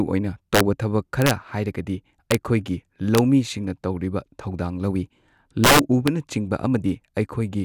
ꯃꯔꯨꯑꯣꯏꯅ ꯇꯧꯕ ꯊꯕꯛ ꯈꯔ ꯍꯥꯏꯔꯒꯗꯤ ꯑꯩꯈꯣꯏꯒꯤ ꯂꯧꯃꯤꯁꯤꯡꯅ ꯇꯧꯔꯤꯕ ꯊꯧꯗꯥꯡ ꯂꯧꯏ꯫ ꯂꯧ ꯎꯕꯅꯆꯤꯡꯕ ꯑꯃꯗꯤ ꯑꯩꯈꯣꯏꯒꯤ